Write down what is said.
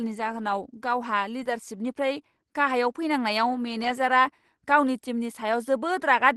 जाहोनाव गावहा लिडारशिपनिफ्राय गाहायाव फैनांनायाव मेनेजारआ गावनि टिमनि सायाव जोबोद रागा